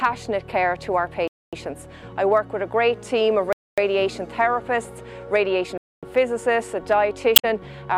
compassionate care to our patients. I work with a great team of radiation therapists, radiation physicists, a dietitian,